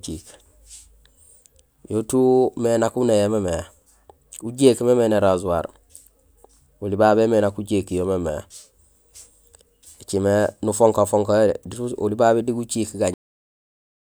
nuciik. Yo tout mais nak unéyo mémé, ujéék mémé né rasoir. Oli babé mé nak ujéék yo mémé. Ēcimé nufonka fonka yo dé diit, oli babé di guciik gañéén